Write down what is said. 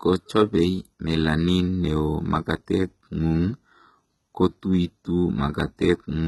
ko chobei melanin neo makatet ngung, kotuitu makatet